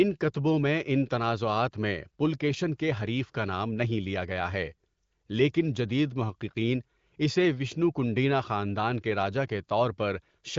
اِن کتبوں میں اِن تنازعات میں پُلکیشن کے حریف کا نام نہیں لیا گیا ہے، لیکن جدید محققین اسے وشنو کنڈینا خاندان کے راجا کے طور پر